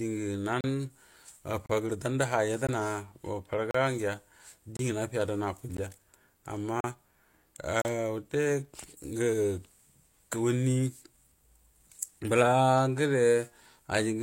dingə nan fagərə dandə ha yadəna fargo ngiya dingə nafiyadana akulya amma ngə wute ngə kummi ngla ngəde ajingə